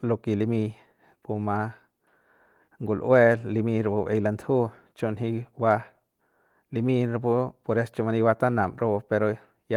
loke limy puma ngul'ue limy rapu ba'ey landju'u chunji ba limy rapu pores chu many va tanam rapu pero ya